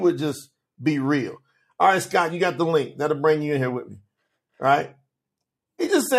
would just be real. All right, Scott, you got the link. That'll bring you in here with me. All right. He just said,